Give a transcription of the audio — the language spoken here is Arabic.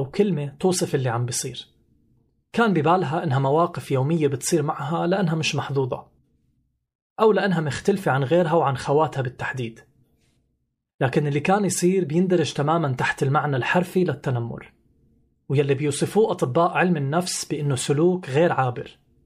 كلمة توصف اللي عم بيصير كان ببالها إنها مواقف يومية بتصير معها لأنها مش محظوظة أو لأنها مختلفة عن غيرها وعن خواتها بالتحديد لكن اللي كان يصير بيندرج تماما تحت المعنى الحرفي للتنمر ويلي بيوصفوه أطباء علم النفس بأنه سلوك غير عابر